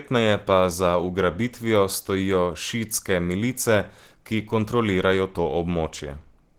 pa za ugrabitvijo stojijo šiitske milice, ki kontrolirajo to območje.